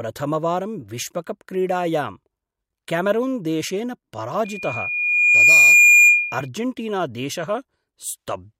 प्रथमवारं विश्वकप् क्रीडायां क्यामरून्देशेन पराजितः तदा आर्जेण्टीनादेशः स्तब्धः